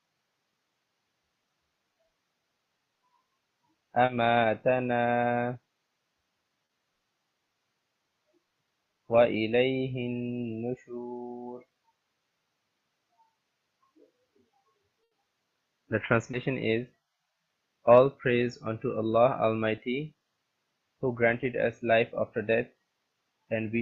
أماتنا وإليه النشور The translation is All praise unto Allah Almighty who granted us life after death and we